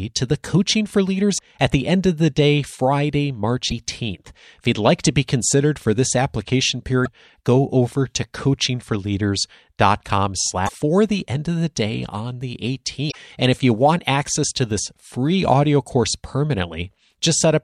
to the Coaching for Leaders at the end of the day, Friday, March 18th. If you'd like to be considered for this application period, go over to coachingforleaders.com slash before the end of the day on the 18th. And if you want access to this free audio course permanently, just set up